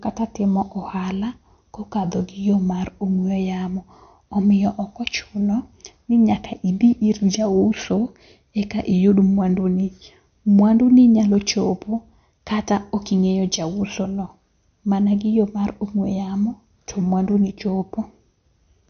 kata timo hala kokadho gi yo mar ong'ue yamo. Omiyo ok ochuno ni nyaka idhi ir jauso eka iyud mwanduni. Mwandu ni inyalo chopo kata ok ing'eyo jausono, mana gi yoo ong'ue yamo to mwanduni chopo.